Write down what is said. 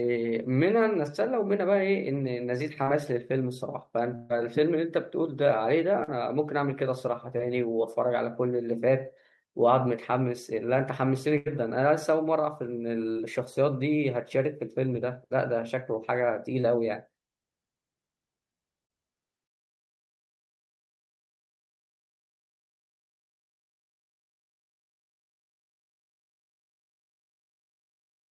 ومنها ان اتسلى ومنها بقى ايه ان نزيد حماس للفيلم الصراحه فانت الفيلم اللي انت بتقول ده عليه ده انا ممكن اعمل كده الصراحه تاني واتفرج على كل اللي فات وقعد متحمس لا انت حمستني جدا انا لسه اول مره اعرف ان الشخصيات دي هتشارك في الفيلم ده لا ده شكله حاجه تقيله قوي يعني.